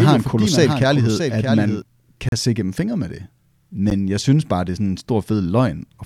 er jo fordi, man har en kolossal kærlighed, at man kan se gennem fingre med det. Men jeg synes bare, det er sådan en stor fed løgn at